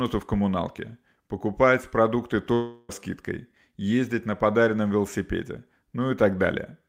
в коммуналке – покупать продукты только скидкой, ездить на подаренном велосипеде, ну и так далее.